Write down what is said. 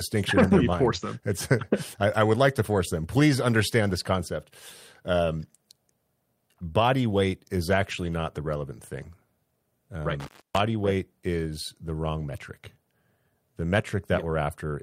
distinction in their you mind. Force them. It's I, I, would like to force them. Please understand this concept. Um, body weight is actually not the relevant thing. Um, right. Body weight is the wrong metric. The metric that yep. we're after